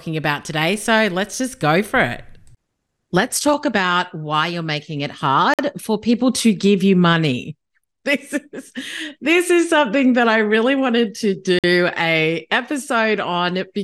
about today. So let's just go for it. Let's talk about why you're making it hard for people to give you money this is this is something that I really wanted to do a episode on